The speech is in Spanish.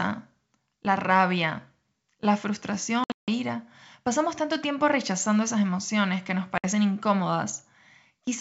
la rabia, la frustración, la ira? Pasamos tanto tiempo rechazando esas emociones que nos parecen incómodas, quizás